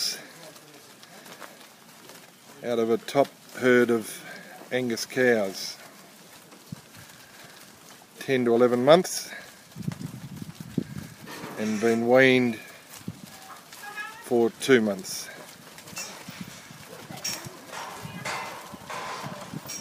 out of a top herd of Angus cows. 10 to 11 months and been weaned for two months.